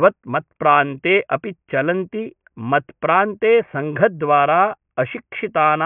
मत्प्रान्ते अपि चलन्ति मत्प्रान्ते सङ्घद्वारा अशिक्षितानां